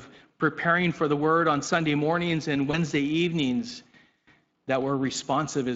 preparing for the word on Sunday mornings and Wednesday evenings that were responsive as